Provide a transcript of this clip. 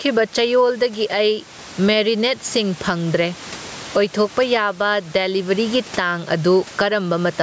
ꯆꯌꯣꯜꯗꯒꯤ ꯑꯩ ꯃꯦꯔꯤꯅꯦꯠꯁꯤꯡ ꯐꯪꯗ꯭ꯔꯦ, ꯑꯣꯏꯊꯣꯛꯄ ꯌꯥꯕ ꯗꯦꯂꯤꯕꯔꯤꯒꯤ ꯇꯥꯡ ꯑꯗꯨ ꯀꯔꯝꯕ